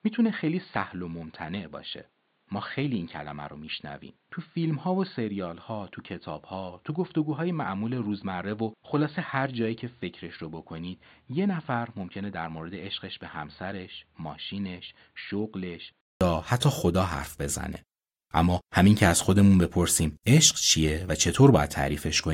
میتونه خیلی سهل و ممتنع باشه ما خیلی این کلمه رو میشنویم تو فیلم ها و سریال ها تو کتاب ها تو گفتگوهای معمول روزمره و خلاصه هر جایی که فکرش رو بکنید یه نفر ممکنه در مورد عشقش به همسرش، ماشینش، شغلش یا حتی خدا حرف بزنه اما همین که از خودمون بپرسیم عشق چیه و چطور باید تعریفش